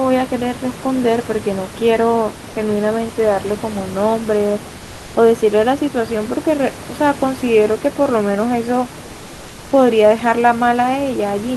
voy a querer responder porque no quiero genuinamente darle como nombres o decirle la situación porque, re- o sea, considero que por lo menos eso podría dejarla mal a ella, a